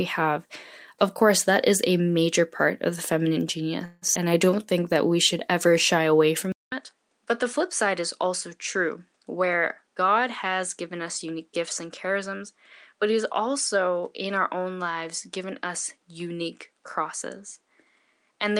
have. Of course, that is a major part of the feminine genius, and I don't think that we should ever shy away from that. But the flip side is also true, where God has given us unique gifts and charisms, but He's also, in our own lives, given us unique crosses. And there have